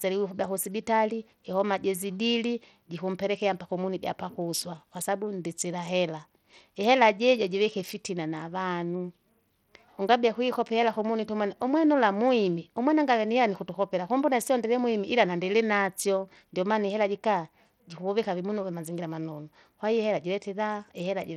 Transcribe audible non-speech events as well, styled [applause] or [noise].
aseliwa ukubya kusibitari, ihoma jizidili, jikumpelekea mpaka umunu umunu ijapakuswa, kwasabu nditsira hera, ihera jijo jivike ifitina navanu, [noise] ungabie kwikopa ihera ukumu itumwene umwene ulamwimi, umwene ngave nihera nikutukopera, kumbone syondile mwimi ila nandilinasyo, ndiomaana ihera jika, jikukuvika vimunu uwe mazingira manonu, kwahiyo ihera jireta iraha, ihera